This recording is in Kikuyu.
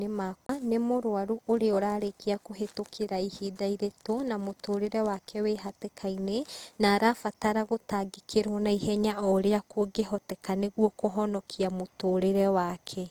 makwa, nĩ mũrũaru ũrĩa ũrarĩkia kũhetũkĩra ihinda iritu, na mũtũrire wake wĩhatĩka-ini, na arabatara gũtangĩkĩrwo na ihenya ũrĩa kungĩhotekana nĩguo kũhonokia mũtũrĩre wake.